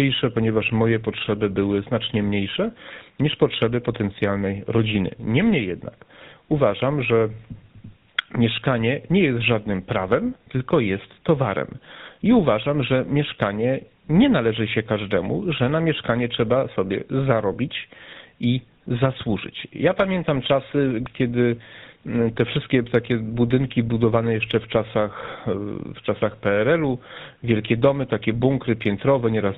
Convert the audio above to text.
ponieważ moje potrzeby były znacznie mniejsze niż potrzeby potencjalnej rodziny. Niemniej jednak uważam, że Mieszkanie nie jest żadnym prawem, tylko jest towarem. I uważam, że mieszkanie nie należy się każdemu, że na mieszkanie trzeba sobie zarobić i zasłużyć. Ja pamiętam czasy, kiedy te wszystkie takie budynki budowane jeszcze w czasach, w czasach PRL-u, wielkie domy, takie bunkry piętrowe, nieraz